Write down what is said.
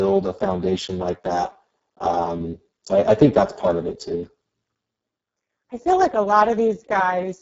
build a foundation like that. Um, so I, I, think that's part of it too. I feel like a lot of these guys,